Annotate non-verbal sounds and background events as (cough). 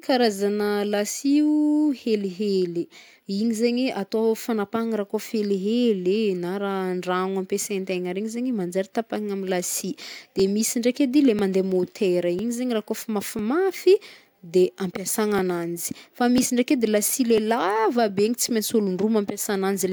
karazagna lasy io (hesitation) helihely, igny zegny atao fagnapahagna raha koa fa helihely na raha andragno ampiasaintegna regny zegny manjary tapahana amy lasy, de misy ndraiky edy le mande motera igny zegny raha koa fa mafimafy de ampiasagna agnanjy, misy ndraiky edy lasy le lavabe igny tsy maintsy ôlon-droa mampiasa agnanjy